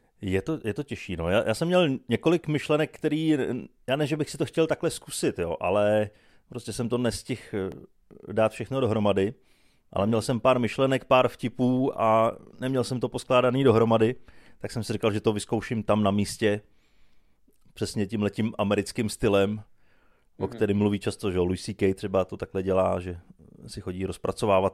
Je to, je to těžší, no. Já, já jsem měl několik myšlenek, který, já ne, že bych si to chtěl takhle zkusit, jo, ale prostě jsem to nestih eh, dát všechno dohromady, ale měl jsem pár myšlenek, pár vtipů a neměl jsem to poskládaný dohromady, tak jsem si říkal, že to vyzkouším tam na místě, přesně tím letím americkým stylem, mm-hmm. o mhm. kterém mluví často, že Louis C.K. třeba to takhle dělá, že si chodí rozpracovávat